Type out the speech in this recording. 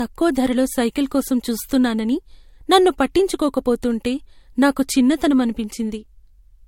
తక్కువ ధరలో సైకిల్ కోసం చూస్తున్నానని నన్ను పట్టించుకోక పోతుంటే నాకు చిన్నతనమనిపించింది.